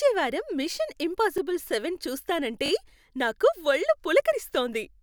వారం Mission Impossible seven చూస్తాన్నంటే నాకు వళ్ళు పులకరిస్తోంది.